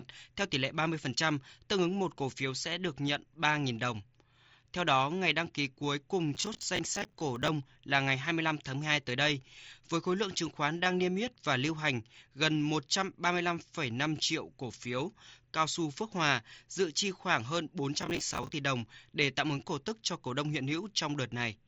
theo tỷ lệ 30%, tương ứng một cổ phiếu sẽ được nhận 3.000 đồng. Theo đó, ngày đăng ký cuối cùng chốt danh sách cổ đông là ngày 25 tháng 12 tới đây. Với khối lượng chứng khoán đang niêm yết và lưu hành gần 135,5 triệu cổ phiếu, Cao su Phước Hòa dự chi khoảng hơn 406 tỷ đồng để tạm ứng cổ tức cho cổ đông hiện hữu trong đợt này